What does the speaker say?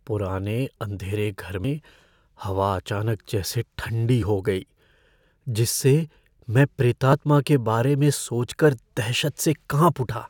पुराने अंधेरे घर में हवा अचानक जैसे ठंडी हो गई, जिससे मैं प्रेतात्मा के बारे में सोचकर दहशत से काँप उठा।